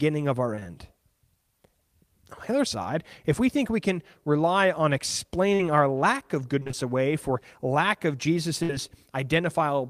beginning of our end. On the other side, if we think we can rely on explaining our lack of goodness away for lack of Jesus' identifiable